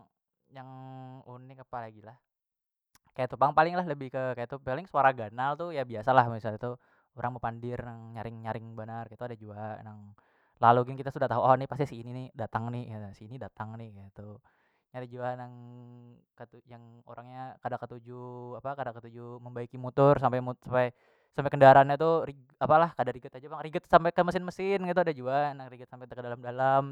yang ulun ni kepa lagi lah ketu pang kali lah lebih ke ketu paling suara ganal tu ya biasa lah misal itu urang bapandir nang nyaring- nyaring banar ketu ada jua nang, lalu gin kita sudah tahu oh ini pasti si ini ni datang ni si ini datang ni ketu, nya ada jua nang ketu yang urang nya kada ketuju apa kada ketuju membaiki mutur sampai sampai kendaraannya tu rig apalah kada rigat aja pang rigat tu sampai ke mesin- mesin ngitu ada jua na rigat sampai te dalam- dalam